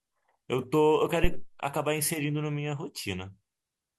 eu tô, eu quero acabar inserindo na minha rotina.